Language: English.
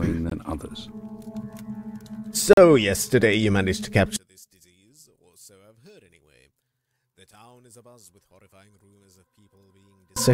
than others. So yesterday you managed to capture this disease, or so I've heard anyway. The town is abuzz with horrifying rumors of people being dissected